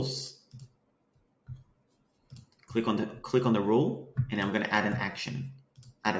rules. Click on the click on the rule, and I'm gonna add an action. Add a